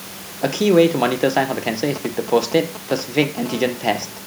a key way to monitor signs of the cancer is with the prostate specific antigen test